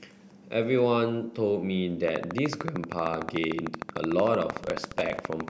everyone told me that this grandpa gained a lot of respect from